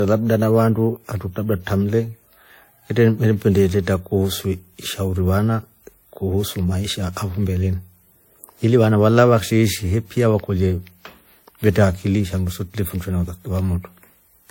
labda na vandu andu labda tutramle, kwetre ngependa iteta kuhusu ishauri vana kuhusu maisha hapo mbeleni ili vana valya vasheishi pia, vakolye vetre akili shandu twe tulefundishwa na vasasi vamotru.